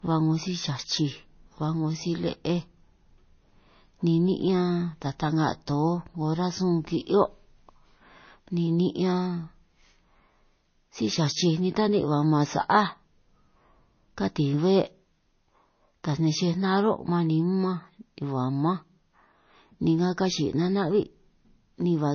ba 'ngo si xachij ba 'ngo si le'ej ni ni'ñan taj ta'nga tooj ´ngo rasun' ki'hio', ni ni'ñan si xachij ni ta ni ba' man sa'aj katin' be' ta nej chej naro' man ni mmanj, ba mmanj ni nga kachi'i nana'hui' ni ba